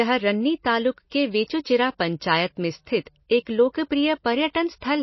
यह रन्नी तालुक के वेचूचिरा पंचायत में स्थित एक लोकप्रिय पर्यटन स्थल